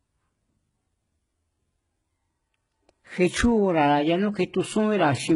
jechú ora̱ra̱ yanú jetusúnjínra̱ xi